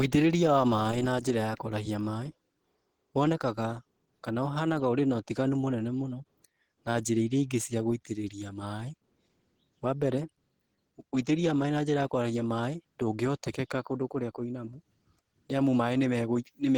Uitĩrĩria wa maaĩ na njĩra ya kwarahia maaĩ wonekaga kana ũhuanaga ũrĩ na ũtiganu munene mũno, na njĩra iria ingĩ cia gũitĩrĩria maaĩ, wambere, wĩitĩrĩria wa maaĩ na njĩra ya kũarahia maaĩ, ndũngĩhotekeka kũndũ kũria kũinamu nĩamu maaĩ